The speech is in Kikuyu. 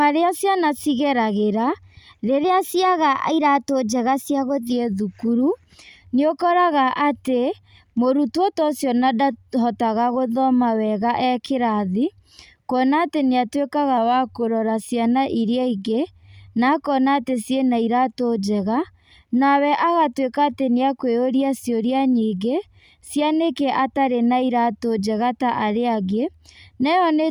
marĩa ciana cigeragĩra, rĩrĩa ciaga iratũ njega ciagũthiĩ thukuru, nĩũkoraga atĩ, mũrutwo ta ũcio ona ndahotaga gũthoma wega ekĩrathi, kuona atĩ nĩatuĩkaga wa kũrora ciana iria ingĩ, na akona atĩ ciĩna iratũ njega, na we agatuĩka atĩ nĩakwĩyũria ciũria nyingĩ, cia nĩkĩĩ atarĩ na iratũ njega ta arĩa angĩ, na ĩyo